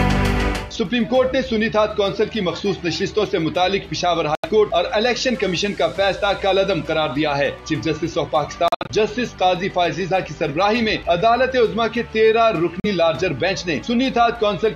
supreme court ने सुनी था कौंसिल की मखसूस नशितों ऐसी मुतालिक पिशावर हाई कोर्ट और इलेक्शन कमीशन का फैसला कल अदम करार दिया है chief justice of Pakistan justice Qazi फायजीजा की सरबराही में अदालत उजमा के तेरह रुकनी लार्जर बेंच ने सुनी थात कौंसिल